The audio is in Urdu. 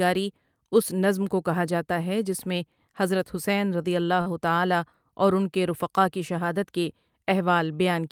نگاری اس نظم کو کہا جاتا ہے جس میں حضرت حسین رضی اللہ تعالی اور ان کے رفقاء کی شہادت کے احوال بیان